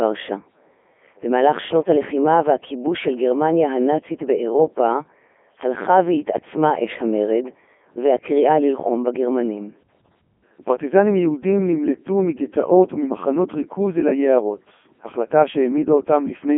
ורשה. במהלך שנות הלחימה והכיבוש של גרמניה הנאצית באירופה, הלכה והתעצמה אש המרד, והקריאה ללחום בגרמנים. פרטיזנים יהודים נמלטו מגטאות וממחנות ריכוז אל היערות, החלטה שהעמידה אותם לפני